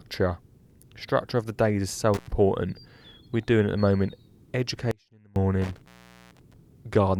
structure, structure of the days is so important. We're doing at the moment education morning, gardening